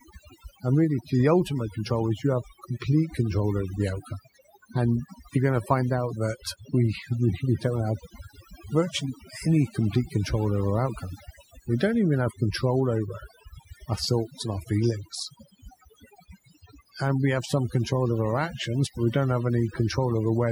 And really, to the ultimate control is you have complete control over the outcome. And you're going to find out that we really don't have virtually any complete control over our outcome. We don't even have control over our thoughts and our feelings. And we have some control over our actions, but we don't have any control over where